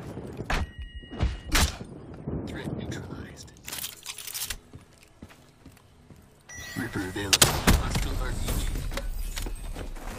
Threat neutralized. Ripper available. Hostile RPG.